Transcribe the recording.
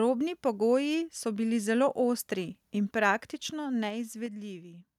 Robni pogoji so bili zelo ostri in praktično neizvedljivi.